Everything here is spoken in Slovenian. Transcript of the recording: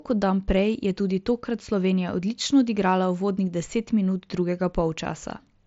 kot dan prej je tudi tokrat Slovenija odlično odigrala uvodnih deset minut drugega polčasa.